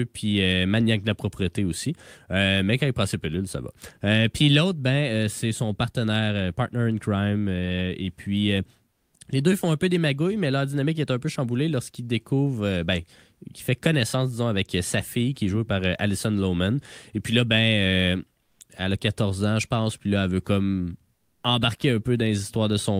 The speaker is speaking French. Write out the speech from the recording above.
puis euh, maniaque de la propreté aussi. Euh, mais quand il prend ses pilules, ça va. puis l'autre, ben, c'est son partenaire, partner in crime. et puis, les deux font un peu des magouilles, mais leur dynamique est un peu chamboulée lorsqu'il découvre, ben, qu'il fait connaissance, disons, avec sa fille, qui est jouée par Alison Lowman. Et puis là, ben, elle a 14 ans, je pense, puis là, elle veut comme embarqué un peu dans les histoires de son